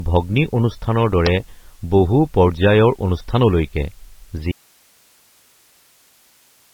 ভগ্নী অনুষ্ঠানৰ দৰে বহু-পৰ্যায়ৰ অনুষ্ঠানলৈকে, যি